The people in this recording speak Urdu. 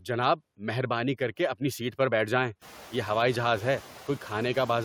جناب، مہربانی کر کے اپنی سیٹ پر بیٹھ جائیں۔ یہ ہوائی جہاز ہے، کوئی کھانے کا